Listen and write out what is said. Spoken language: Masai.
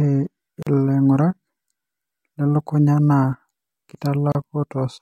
ore ilaingurak lelukunya na kitalaku tosai.